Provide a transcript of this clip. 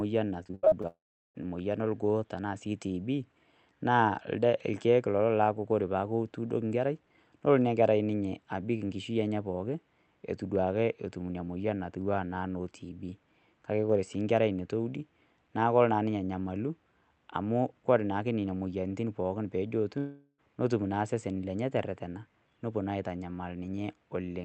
moyian natupukuo aduaki emoyian orgoo tena tibii naa irkiek lelo laku ore peyaku ituudoko enkerai nelo ina keri ninye abik enkishui enye pookin ituduake eitu etum ina moyian naatiu naa ena noo tibii kake ore naa enkerei nitu eudi naa kelo naa ake ninye anyamalu amu koree naa ake nena moyiaritin pookin peeji ootu netum naa sesen lenye tererena nepuo naa aitanyamal ninye oleng'.